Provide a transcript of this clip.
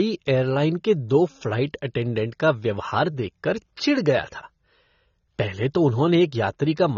Airline के दो flight attendant का व्यवहार देखकर चिढ़ गया था। पहले तो उन्होंने एक यात्री का